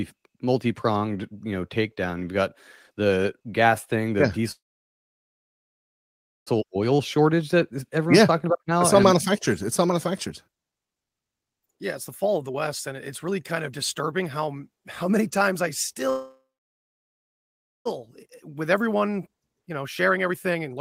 multi pronged, you know, takedown. You've got the gas thing, the yeah. diesel oil shortage that everyone's yeah. talking about now. It's all and- manufactured. It's all manufactured. Yeah, it's the fall of the West, and it's really kind of disturbing how how many times I still, eh, eh, with everyone, you know, sharing everything and